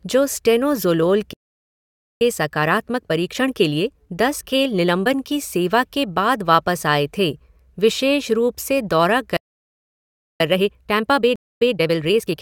जो स्टेनोज़ोलोल के सकारात्मक परीक्षण के लिए दस खेल निलंबन की सेवा के बाद वापस आए थे, विशेष रूप से दौरा कर रहे टैम्पा बे डेविल रेज़ के